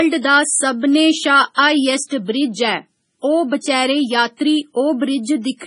world सभनें शा highest bridge ऐ ओह् बेचारे यात्री ओह् ब्रिज दिक्खने